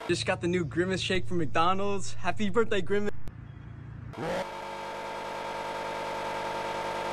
Just got the new Grimace Shake from McDonald's. Happy birthday, Grimace.